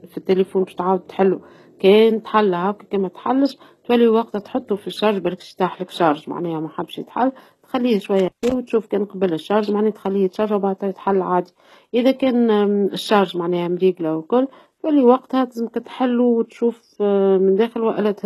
في التيليفون باش يتعاود يتحل ، كان تحل اهو ، كان متحلش تولي وقتها تحطوا في الشحن ، بلاك طاحلك الشحن محبش يتحل ، تخليه شوية وتشوف ، اذا كان الشحن مريقلة والكل تولي وقتها تحلوا من الداخل والا